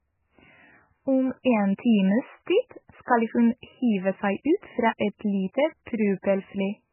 Om en times tid skal hun hive seg ut fra et lite propellfly.